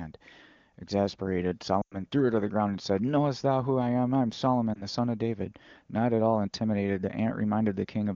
Exasperated, Solomon threw her to the ground and said, Knowest thou who I am? I am Solomon, son of David. Not at all intimidated, the ant reminded the king of